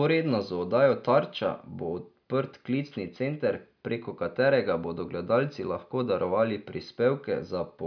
Vzporedno z oddajo Tarča bo odprt klicni center, preko katerega bodo gledalci lahko darovali prispevke za